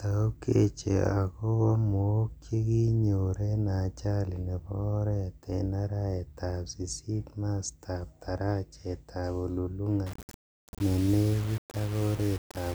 Okeche ako po mook che ki nyor ing ajali nebo oret eng araet ap sisit mastap darachet ap Ololunga ne nenik ak oret ap